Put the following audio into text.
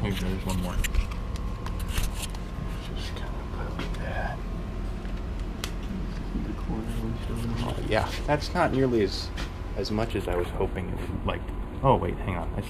there's one more. Just kind of put that. the corner. Oh, yeah, that's not nearly as as much as I was hoping it would. Like, oh wait, hang on, I